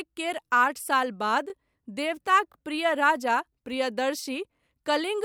केर आठ साल बाद, देवताक प्रिय राजा, प्रियदर्शी, कलिङ्गपर